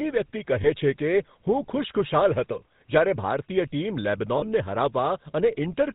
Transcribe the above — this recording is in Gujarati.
વ્યક્તિ કહે છે કે, હું ખુશખુશાલ હતો જ્યારે ભારતીય ટીમ લેબનોનને હરાવવા અને